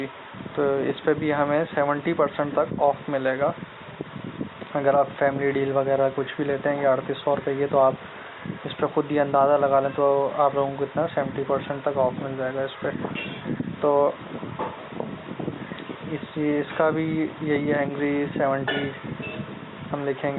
بھی تو اس پہ بھی ہمیں سیونٹی پرسینٹ تک آف ملے گا اگر آپ فیملی ڈیل وغیرہ کچھ بھی لیتے ہیں یہ اڑتیس سو روپئے یہ تو آپ اس پہ خود ہی اندازہ لگا لیں تو آپ لوگوں کو اتنا سیونٹی پرسینٹ تک آف مل جائے گا اس پہ تو اس کا بھی یہی ہے ہینگری سیونٹی ہم لکھیں